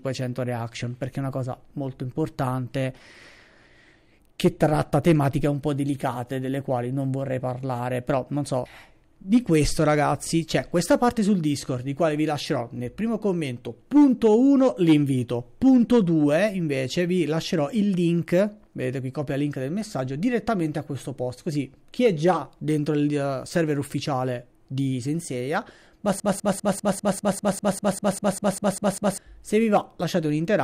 500 reaction, perché è una cosa molto importante che tratta tematiche un po' delicate delle quali non vorrei parlare, però non so di questo ragazzi c'è questa parte sul discord di quale vi lascerò nel primo commento punto 1 l'invito punto 2 invece vi lascerò il link vedete qui copia link del messaggio direttamente a questo post così chi è già dentro il eh, server ufficiale di senseia basta se vi va lasciate un